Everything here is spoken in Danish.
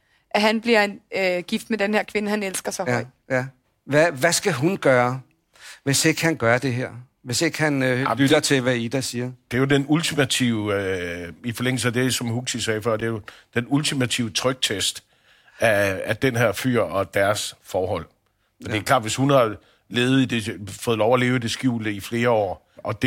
at han bliver en, øh, gift med den her kvinde, han elsker så ja, højt. Ja. Hvad, hvad skal hun gøre, hvis ikke han gør det her? Hvis ikke han øh, Jamen, lytter det, til, hvad Ida siger. Det er jo den ultimative, øh, i forlængelse af det, som Huxi sagde før, det er jo den ultimative trygtest af, af den her fyr og deres forhold. ja. Det er klart, hvis hun har levet i det, fået lov at leve i det skjulte i flere år, og